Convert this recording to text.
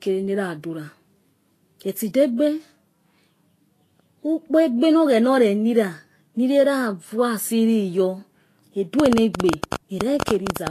lekele nayadula etsi degbe ukegbe. nor oghona orenila. haleka vua. asiloyo edua nagbe erekele ezaivo